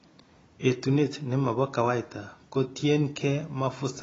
Etunet nemobo kawaida ko tien gee Maffucci